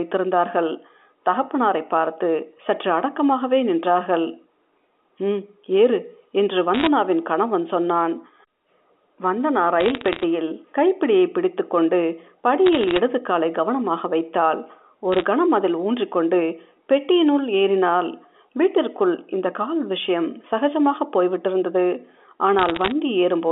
வைத்திருந்தார்கள் தகப்பனாரை பார்த்து சற்று அடக்கமாகவே நின்றார்கள் ம் ஏறு என்று வந்தனாவின் கணவன் சொன்னான் வந்தனா ரயில் பெட்டியில் கைப்பிடியை பிடித்துக்கொண்டு படியில் இடது காலை கவனமாக வைத்தாள் ஒரு கணம் அதில் ஊன்றிக்கொண்டு பெட்டியினுள் ஏறினாள் வீட்டிற்குள் இந்த கால் விஷயம் சகஜமாக போய்விட்டிருந்தது ஆனால் வண்டி ஏறும்போது